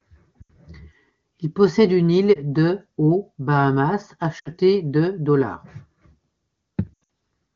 Il possède une île de aux Bahamas, achetée de dollars.